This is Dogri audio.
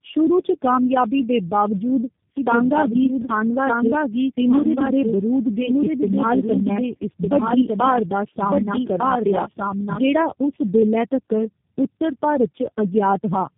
शुरू च कामयाबी दे बावजूद सांगा गी खानवा च तिमुरिद दे बरूद दे इस्तेमाल कन्नै बड्डी हार दा सामना करना पेआ, जेह्‌‌ड़ा उस बेल्लै तक्कर उत्तर भारत च अज्ञात हा।